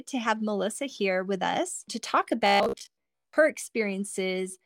to have Melissa here with us to talk about her experiences